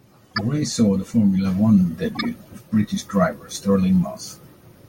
The race saw the Formula One debut of British driver Stirling Moss.